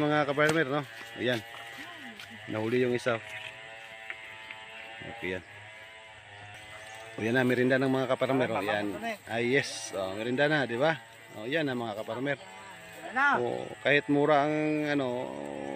mga kapartner, no? Ayan. Nahuli yung isa. Okay, yan. O oh, yan na, merinda ng mga kaparmer. O oh, yan. Ay, ah, yes. O, merinda na, di ba? O yan na mga kaparmer. Oh, kahit mura ang ano,